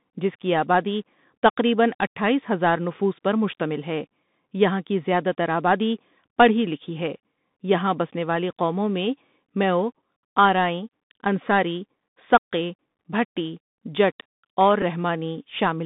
جس کی آبادی تقریبآ اٹھاییس ہزار نفوس پر مشتمل ہے یہاں کی زیادہ تر آبادی پڑھی لکھی ہے یہاں بسنے والی قوموں میں میئو، آرائیں، انصاری، سقے، بھٹی، جٹ اور رحمانی شامل